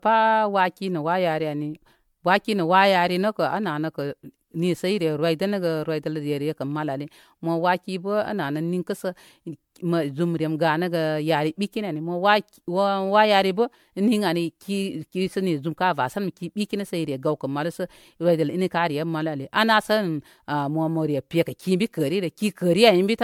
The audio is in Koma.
pa waki nə wa yari ani. Waki nə wa yari nəkə anənəkə nisə ire roydənəgə roydəl re rekə mal ali mo wa ki bə ána nə ninkəsə mə zum rem ganəgə yari ɓikini ani mowa ki mo wa yari bə nin ani ki sə ni zum ka va sənən ki ɓikini sə ire gawkə malu sə roydəl ini ka re malu ali anna sə ən a mo mərepekə ki bikərirə kikəri ay bi